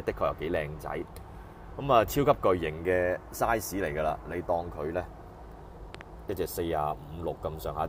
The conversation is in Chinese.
的確又幾靚仔。咁啊，超級巨型嘅 size 嚟㗎啦，你當佢咧～一隻四啊五六咁上下